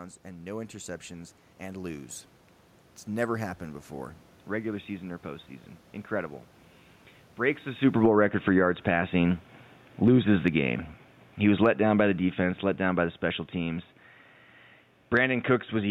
and no interceptions, and lose. It's never happened before, regular season or postseason. Incredible. Breaks the Super Bowl record for yards passing, loses the game. He was let down by the defense, let down by the special teams Brandin Cooks was